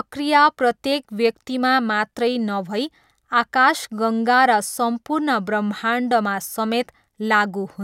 प्रक्रिया प्रत्येक व्यक्तिमा मात्रै नभई आकाशगङ्गा र सम्पूर्ण ब्रह्माण्डमा समेत लागु